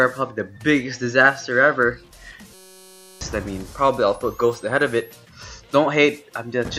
probably the biggest disaster ever. I mean, probably I'll put Ghost ahead of it. Don't hate, I'm just,